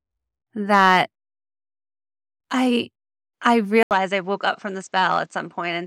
that I I realized I woke up from the spell at some point and